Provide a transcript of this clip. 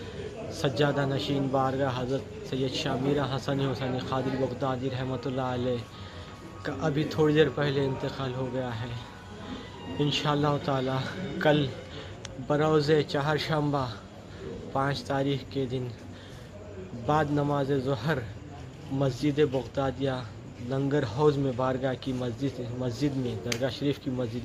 सज्जादा नशीन बारगा हज़रत सैयद शामीरा हसन हुसैन खादरी बगदादी रहमत का अभी थोड़ी देर पहले इंतकाल हो गया है इन ताला कल बरोज़ चार शाम्बा पाँच तारीख के दिन बाद नमाज जहर मस्जिद बगदादिया लंगर हाउस में बारगाह की मस्जिद मस्जिद में दरगाह शरीफ की मस्जिद